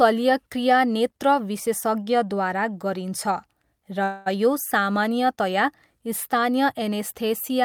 शल्यक्रिया नेत्र विशेषज्ञद्वारा गरिन्छ र यो सामान्यतया स्थानीय